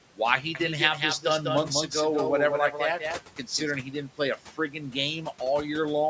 Why he didn't have this done months ago or whatever like that, considering he didn't play a friggin' game all year long?